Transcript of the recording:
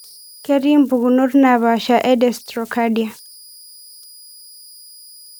Ketii mpukunot napasha e dextrocardia.